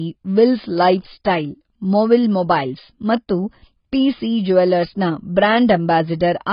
Wills Lifestyle, Movil mobiles ಮತ್ತು PC. ಜ್ಯುವೆಲರ್ಸ್‌ನ brand ambassador